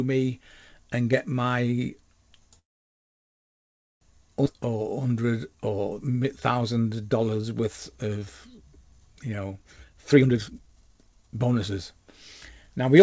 me and get my or hundred or thousand dollars worth of you know 300 bonuses now we